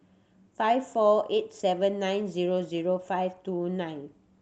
five four eight seven nine zero zero five two nine